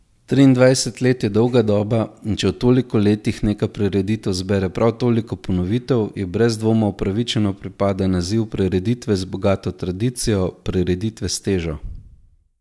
Triindvajset let je dolga doba, in če v toliko letih neka prireditev zbere prav toliko ponovitev, ji brez dvoma upravičeno pripada naziv prireditve z bogato tradicijo, prireditve s težo.